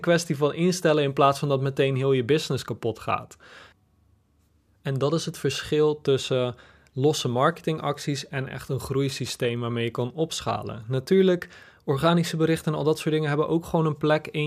een kwestie van instellen in plaats van dat meteen heel je business kapot gaat. En dat is het verschil tussen losse marketingacties en echt een groeisysteem waarmee je kan opschalen. Natuurlijk organische berichten en al dat soort dingen hebben ook gewoon een plek in